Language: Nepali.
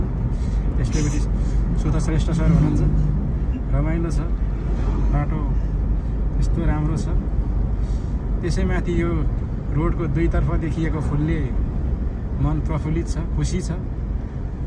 त्यसैपछि सुधा श्रेष्ठ सर हुनुहुन्छ रमाइलो छ बाटो यस्तो राम्रो छ त्यसैमाथि यो रोडको दुईतर्फ देखिएको फुलले मन प्रफुल्लित छ खुसी छ